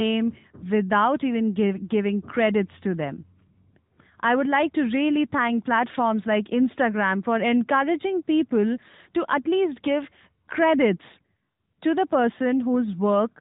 name without even give, giving credits to them. I would like to really thank platforms like Instagram for encouraging people to at least give credits to the person whose work